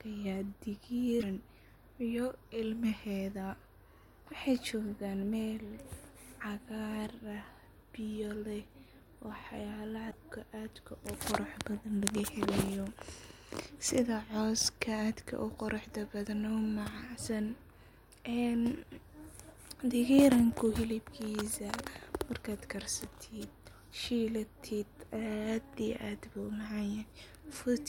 arkaya dagiran iyo ilmaheda, waxay jogan meel cagar ah, biyo leh waxyalaha adkaa uqurax badhan lagahelayo sidhaa coska adka uquraxda badhan oo macansan, dagiranku hilibkisa markad aad karsatit, shilatit aad iyo aad umacanyahay,